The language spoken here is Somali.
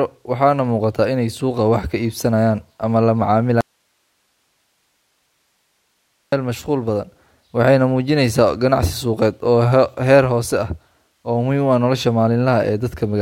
waxaana muuqata inay suuqa wax ka iibsanayaan ama la macaamilayaan meel mashquul badan, waxayna muujinaysaa ganacsi suuqeed oo heer hoose ah oo muhiim u ah nolosha maalinlaha ah ee dadka